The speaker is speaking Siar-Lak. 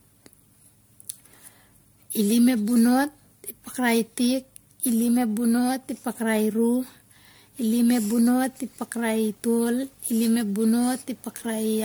ilim ep bonot ipakrai itik, ilim ep bonot ipakrai iru, ilim ep bonot ipakrai itol, ilim ep bonot ipakrai